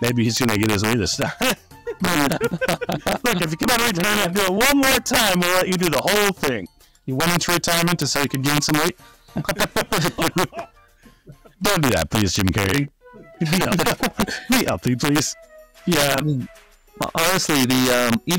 maybe he's going to get his way this time. Look, if you come out of retirement and do it one more time, we'll let you do the whole thing. He went into retirement to so he could gain some weight. Don't do that, please, Jim Carrey. Be healthy, Be healthy please. Yeah. honestly, the um,